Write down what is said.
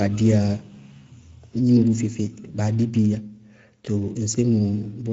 baa diyáá yá. Gnimo bʋ feé, baá di bɩí yá, tɔɔ ŋsémo